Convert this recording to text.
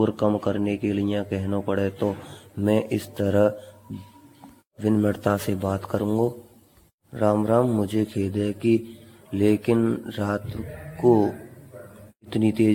कम करने के लिए कहना पड़े, तो मैं इस तरह विनम्रता से बात करुंगा। राम राम, मुझे खेद है कि लेकिन रात को इतनी तेज